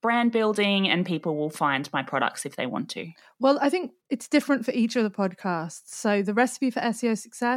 brand building and people will find my products if they want to? Well, I think it's different for each of the podcasts. So the recipe for SEO success